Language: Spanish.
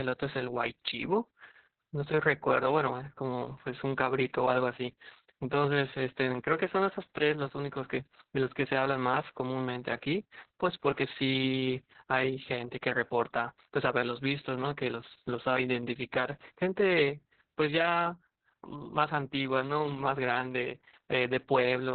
el otro es el huaychivo no estoy recuerdo, bueno, eh, como pues un cabrito o algo así. Entonces, este, creo que son esos tres los únicos que, de los que se hablan más comúnmente aquí, pues porque sí hay gente que reporta, pues haberlos visto, ¿no? Que los, los sabe identificar. Gente, pues ya más antigua, ¿no? Más grande, eh, de pueblo,